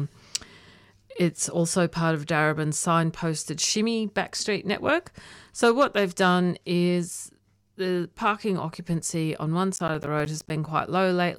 it's also part of Darebin's signposted Shimmy Backstreet network. So, what they've done is the parking occupancy on one side of the road has been quite low lately.